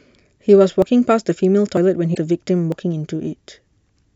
he was walking past the female toilet when he the victim walking into it